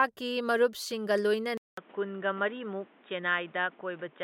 ꯑꯩꯍꯥꯛꯀꯤ ꯃꯔꯨꯞꯁꯤꯡꯒ ꯂꯣꯏꯅꯅ ꯀꯨꯟꯒ ꯃꯔꯤꯃꯨꯛ ꯆꯦꯅꯥꯏꯗ ꯀꯣꯏꯕ